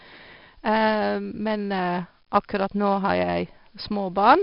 Men akkurat nå har jeg små barn.